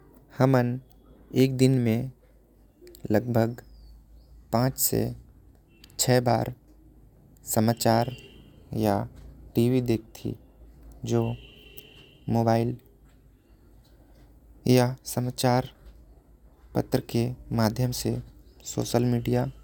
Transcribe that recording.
हमन एक दिन में लगभग पांच से छः बर समाचार या टीवी देखती। जो मोबाइल या समाचार पत्र के माध्यम से सोशल मीडिया